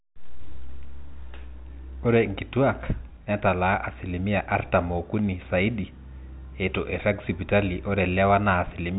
ore inkituaak netalaa asilimia artam ookuni saidi eitu eirag sipitali ore lewa naa asilimia